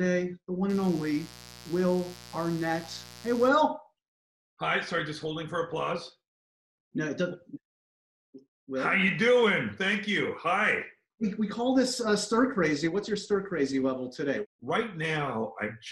today, the one and only Will Arnett. Hey, Will. Hi. Sorry, just holding for applause. No, it doesn't. Will. How you doing? Thank you. Hi. We, we call this uh, stir crazy. What's your stir crazy level today? Right now, I'm